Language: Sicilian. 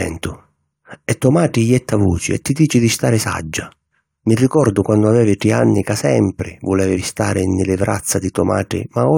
centu, e to matri jetta vuci e ti dici di stari saggia. Mi ricordu quannu avevi tri anni ca sempri vulevi stari nni li vrazza di to matri ma